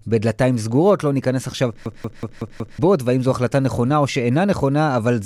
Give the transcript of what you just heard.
בדלתיים סגורות, לא ניכנס עכשיו לסיבות והאם זו החלטה נכונה או שאינה נכונה, אבל